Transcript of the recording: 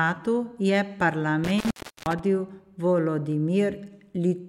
mandatu je parlament vodil Volodimir Litvin.